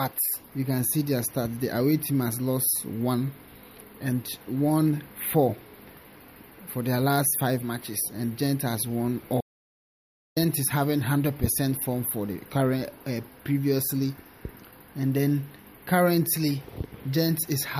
but you can see their stats the away team has lost one and won four for their last five matches and gent has won all gent is having 100% form for the current uh, previously and then currently gent is